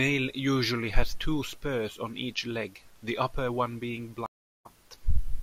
male usually has two spurs on each leg, the upper one being blunt.